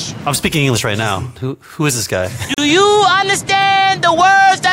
I'm speaking English right now. Who, who is this guy? Do you understand? the words that